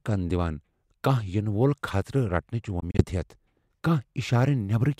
كَن دِوان ،كانہہ یِنہٕ وول خطرٕ رٹنٕچ وۄمید ہیٚتھ، كانٛہہ اِشارٕ نیبرٕ